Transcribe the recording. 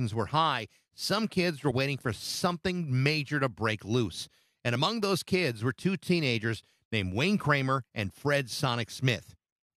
were high, some kids were waiting for something major to break loose. And among those kids were two teenagers named Wayne Kramer and Fred Sonic Smith.